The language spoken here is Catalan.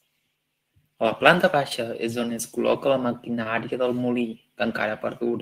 A la planta baixa és on es col·loca la maquinària del molí, que encara perdura.